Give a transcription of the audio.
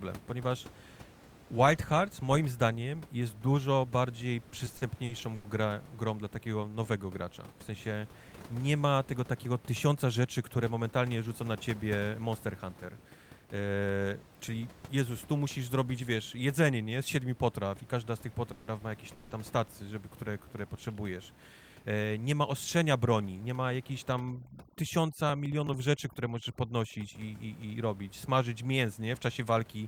ponieważ Wild Hearts moim zdaniem jest dużo bardziej przystępniejszą gra, grą dla takiego nowego gracza. W sensie nie ma tego takiego tysiąca rzeczy, które momentalnie rzuca na ciebie Monster Hunter. E, czyli Jezus, tu musisz zrobić, wiesz, jedzenie, nie? Z siedmiu potraw i każda z tych potraw ma jakieś tam stacje, żeby, które, które potrzebujesz. E, nie ma ostrzenia broni, nie ma jakichś tam tysiąca, milionów rzeczy, które możesz podnosić i, i, i robić. Smażyć mięs, nie? W czasie walki.